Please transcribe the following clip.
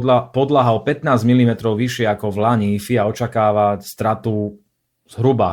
podla, podlaha o 15 mm vyššie ako v Lani. FIA očakáva stratu zhruba,